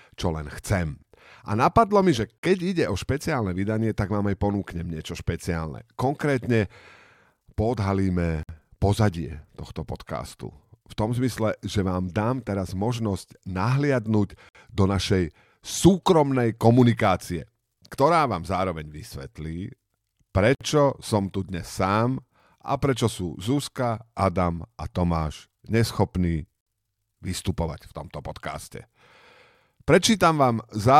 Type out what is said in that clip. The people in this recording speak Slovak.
čo len chcem. A napadlo mi, že keď ide o špeciálne vydanie, tak vám aj ponúknem niečo špeciálne. Konkrétne podhalíme pozadie tohto podcastu. V tom zmysle, že vám dám teraz možnosť nahliadnúť do našej súkromnej komunikácie, ktorá vám zároveň vysvetlí, prečo som tu dnes sám a prečo sú Zuzka, Adam a Tomáš neschopní vystupovať v tomto podcaste. Prečítam vám